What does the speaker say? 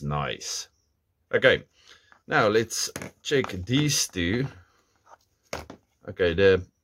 nice. Okay, now let's check these two. Okay, the